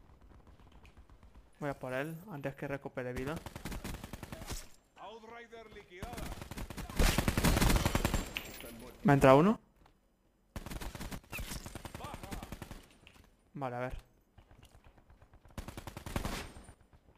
Voy a por él antes que recupere vida. Outrider liquidada. ¿Me uno? Vale, a ver.